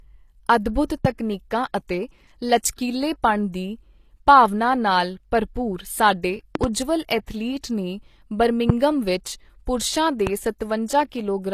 ਅਦਭੂਤ ਤਕਨੀਕਾਂ ਅਤੇ ਲਚਕਿਲ੍ਹੇਪਣ ਦੀ ਭਾਵਨਾ ਨਾਲ ਭਰਪੂਰ, ਸਾਡੇ ਉੱਜਵਲ ਐਥਲੀਟ ਨੇ ਬਰਮਿੰਘਮ ਵਿੱਚ ਪੁਰਸ਼ਾਂ ਦੇ ਸਤਵੰਜਾ ਕਿਲੋਗ੍ਰਾਮ